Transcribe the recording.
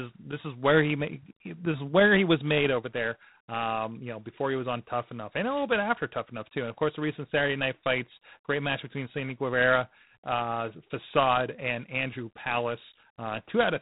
is this is where he made this is where he was made over there. Um, you know, before he was on Tough Enough, and a little bit after Tough Enough too. And of course, the recent Saturday Night Fights, great match between Sandy Guevara, uh, Facade, and Andrew Palace. Uh, two out of